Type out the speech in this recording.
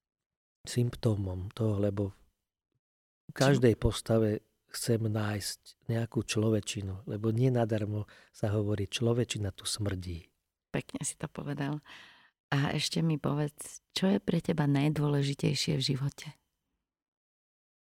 symptómom toho, lebo v každej postave chcem nájsť nejakú človečinu, lebo nenadarmo sa hovorí, človečina tu smrdí. Pekne si to povedal. A ešte mi povedz, čo je pre teba najdôležitejšie v živote?